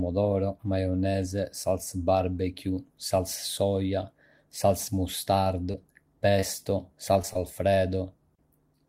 lloje salcash, si salcë domatesh, majonezë, salcë barbecue, salcë soje, salcë mustardë, pesto, salcë alfredo,